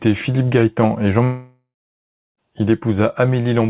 Philippe-Gaëtan et Jean-Michel il épousa Amélie Lambot